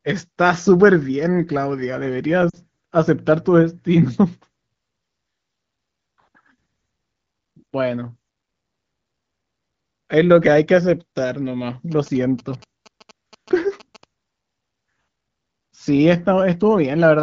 Está súper bien, Claudia, deberías aceptar tu destino. Bueno, es lo que hay que aceptar nomás, lo siento. Sí, esta- estuvo bien, la verdad